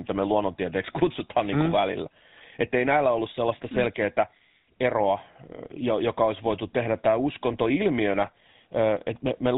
mitä me luonnontieteeksi kutsutaan niin kuin mm. välillä. Että ei näillä ollut sellaista selkeää mm eroa, joka olisi voitu tehdä tämä uskonto ilmiönä, että me, me